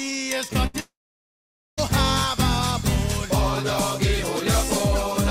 is nothing have.